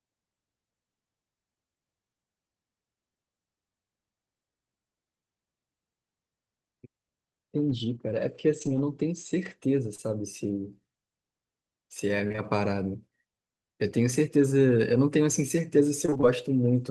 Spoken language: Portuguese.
Entendi, cara. É porque assim, eu não tenho certeza, sabe? Se, se é a minha parada. Eu tenho certeza, eu não tenho assim certeza se eu gosto muito